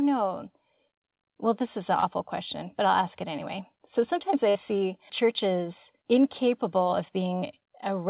know, well, this is an awful question, but I'll ask it anyway. So sometimes I see churches incapable of being a